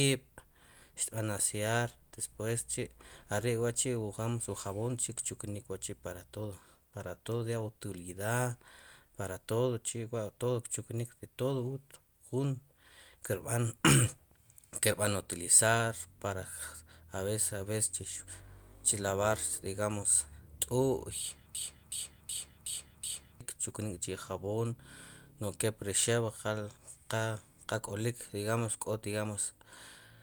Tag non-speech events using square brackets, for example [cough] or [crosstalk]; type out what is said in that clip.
rib' xb' an asiar depues chi' arewachi wun javon kchuknik para tod para tod utilidad para tod wachi kchuknik tod jun kerb'an [noise] utilisar para aves aves chilavar digams tu'y kchuknik kchi javon nu' keple xew qal qakolik digams ko digams